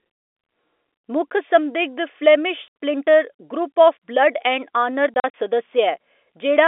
मुक्ख संदिग्ध Flemish splinter group of blood and honour दा सदस्य ऐ, जेह्‌‌ड़ा